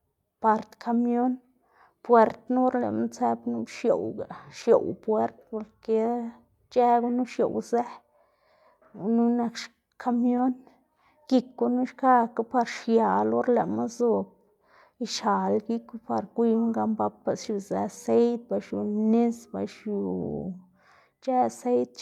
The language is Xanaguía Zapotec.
xpart kamion, puertna or lëꞌma tsëp nak xioꞌwga, xioꞌw puert porke ic̲h̲ë gunu xioꞌwzë gunu nak x- xkamion, gik gunu xkakga par xial or lëꞌma zob ixal giku par gwiyma gan bapa xiuzë seid, ba xiu nis, ba xiu ic̲h̲ë seid